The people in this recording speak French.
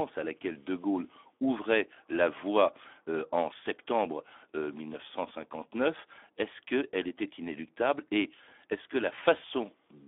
à laquelle De Gaulle ouvrait la voie euh, en septembre 1959, euh, est-ce qu'elle était inéluctable et est-ce que la façon